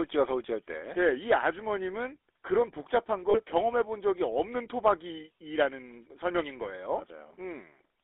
시골지와 서울지 할 때. 예, 이 아주머님은 그런 복잡한 걸 경험해 본 적이 없는 토박이라는 설명인 거예요. 맞아요. 음.